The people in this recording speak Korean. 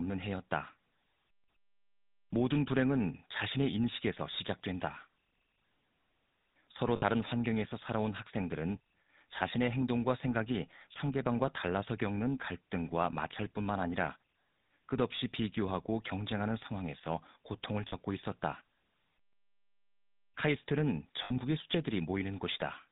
없는 해였다. 모든 불행은 자신의 인식에서 시작된다. 서로 다른 환경에서 살아온 학생들은 자신의 행동과 생각이 상대방과 달라서 겪는 갈등과 마찰뿐만 아니라 끝없이 비교하고 경쟁하는 상황에서 고통을 겪고 있었다. 카이스트는 전국의 수재들이 모이는 곳이다.